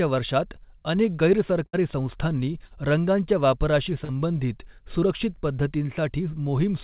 वर्षांत, अनेक गैर सरकारी संस्थांनी रंगांच्या वापराशी संबंधित सुरक्षित पद्धतींसाठी मोहीम सुरू